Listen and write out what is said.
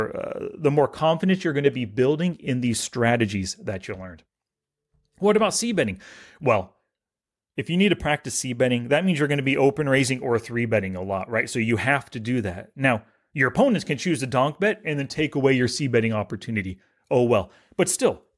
uh, the more confidence you're going to be building in these strategies that you learned. What about C betting? Well, if you need to practice C betting, that means you're going to be open raising or three betting a lot, right? So you have to do that. Now, your opponents can choose to donk bet and then take away your C betting opportunity. Oh well. But still,